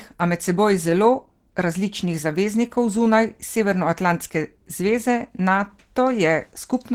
a med seboj zelo različnih zaveznikov zunaj severnoatlantske zveze Nato je skupnost